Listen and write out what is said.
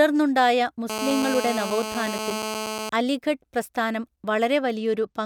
തുടർന്നുണ്ടായ മുസ്ലീങ്ങളുടെ നവോത്ഥാനത്തിൽ അലിഘഡ് പ്രസ്ഥാനം വളരെ വലിയൊരു